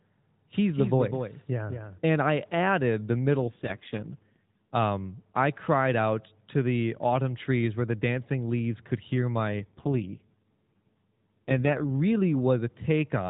He's the voice. Yeah. And I added the middle section. Um, I cried out to the autumn trees where the dancing leaves could hear my plea. And that really was a take